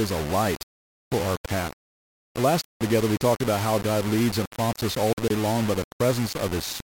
is a light for our path. The last together, we talked about how God leads and prompts us all day long by the presence of His